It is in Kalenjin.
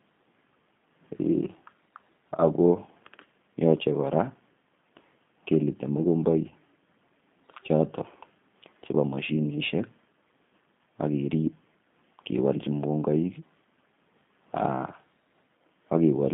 ako yochei kora kelitei mokomboik choto chebo mashinishek akerip kewolchi mukomboik akewolchi